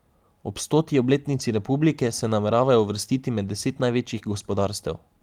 Ob stoti obletnici republike se nameravamo uvrstiti med deset največjih gospodarstev.